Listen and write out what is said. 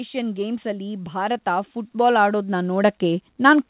Asian ಗೇಮ್ಸಲ್ಲಿ Bharat football ಆಡೋದ್ನ ನೋಡಕ್ಕೆ ನಾನ್